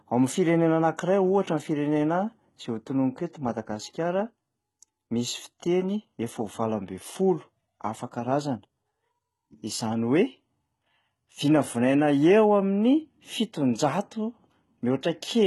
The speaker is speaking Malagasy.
ao amin'ny firenena anankiray ohatra ny firenena izay ho tononoko eto Madagasikara, misy fiteny efa ho valo amby folo hafa karazana. Izany hoe vinavinaina eo amin'ny fitonjato mihoatra kely